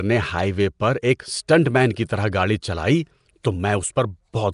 نے highway پر ایک اسٹنٹ مین کی طرح گاڑی چلائی تو میں اس پر بہت